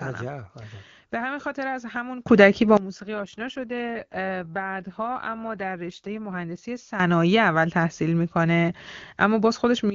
سنم به همین خاطر از همون کودکی با موسیقی آشنا شده بعدها اما در رشته مهندسی صنایع اول تحصیل میکنه اما باز خودش میگه